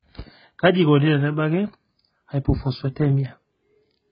kaji eikoni tenebaki hypophosphatemia?